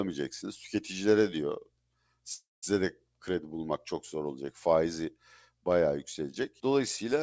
bulamayacaksınız. Tüketicilere diyor size de kredi bulmak çok zor olacak. Faizi bayağı yükselecek. Dolayısıyla